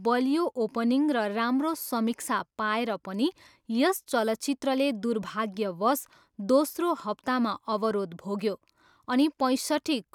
बलियो ओपनिङ र राम्रो समीक्षा पाएर पनि यस चलचित्रले दुर्भाग्यवश दोस्रो हप्तामा अवरोध भोग्यो अनि पैँसट्ठी